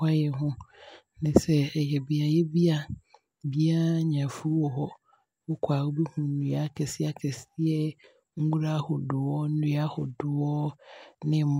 kwaeɛ ho ne sɛ ɛyɛ beaeɛ bi a, biaa nnyɛ afuo wɔ hɔ, wokɔ a wobɛhu nnua akeseɛ akeseɛ, nnwura ahodoɔɔ, nnua ahodoɔɔ ne